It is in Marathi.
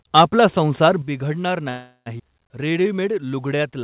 आपला संसार बिघडणार नाही, रेडिमेड लुगड्यातला.